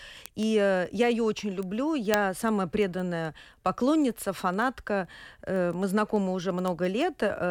и э, я ее очень люблю. Я самая преданная поклонница, фанатка. Э, мы знакомы уже много лет.